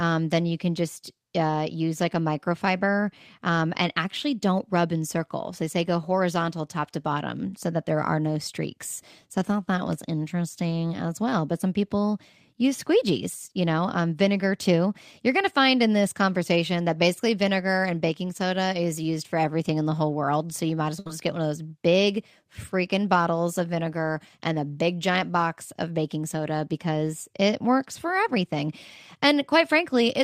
um, then you can just uh, use like a microfiber um, and actually don't rub in circles. They say go horizontal top to bottom so that there are no streaks. So I thought that was interesting as well. But some people use squeegees, you know, um, vinegar too. You're going to find in this conversation that basically vinegar and baking soda is used for everything in the whole world. So you might as well just get one of those big freaking bottles of vinegar and a big giant box of baking soda because it works for everything. And quite frankly,